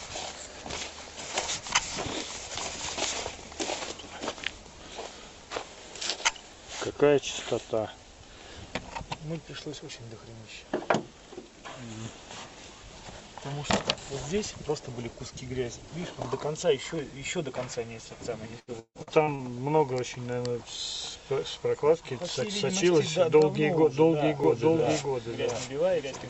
Какая частота? Мыть пришлось очень дохренища потому что вот здесь просто были куски грязи. Видишь, вот до конца еще, еще до конца не самое не все вымыло. Там много очень, наверное, с, прокладки По сочилось да, долгие, го, долгие да, годы. Да. да. Грязь набивается. Ты, кстати,